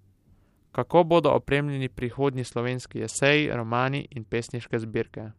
Kako bodo opremljeni prihodnji slovenski eseji, romani in pesniške zbirke?